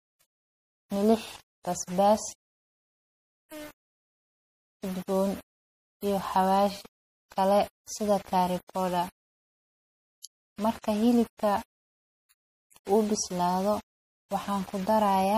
miliih, basbas udgoon iyo hawashi kale sidha carry powder marka xilibka u bisaladho waxan kudaraya